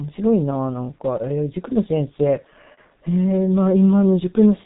面白いな、なんか。えー塾の先生。へえ、まあ今の塾の